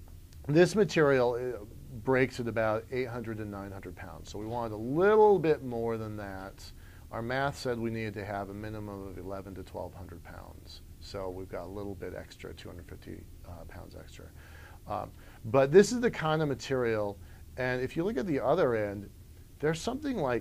this material uh, breaks at about 800 to 900 pounds. So we wanted a little bit more than that our math said we needed to have a minimum of 11 to 1,200 pounds. So we've got a little bit extra, 250 uh, pounds extra. Um, but this is the kind of material, and if you look at the other end, there's something like,